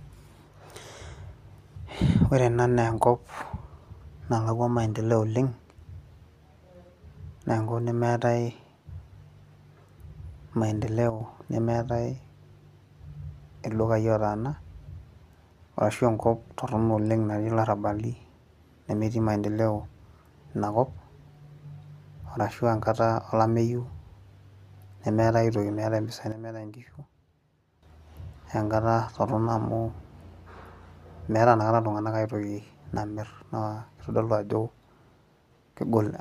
ore ena naa enkop nalakua maendeleo oleng. naa enkop nemeetae maendeleo nemeetae ildukai otaana, ashu enkop torono oleng natii ilarabali. nemetii maendeleo ina kop. arashu enkata olameyu nemeetae aitoki, nemeetae impisai, nemeetae inkishu. naa enkata torono amu, meeta ina kata iltunganak aitoki namir, naa kitodlu ajo kegol